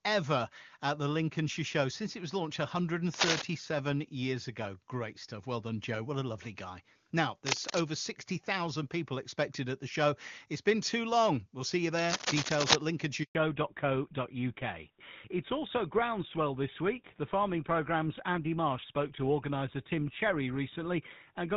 ever at the Lincolnshire Show since it was launched 137 years ago. Great stuff. Well done, Joe. What a lovely guy. Now, there's over 60,000 people expected at the show. It's been too long. We'll see you there. Details at lincolnshireshow.co.uk. It's also groundswell this week. The farming programme's Andy Marsh spoke to organiser Tim Cherry recently and got